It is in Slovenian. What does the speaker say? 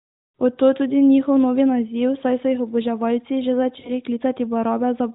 Od tod tudi njihov novi naziv, saj so jih oboževalci že začeli klicati Barabe za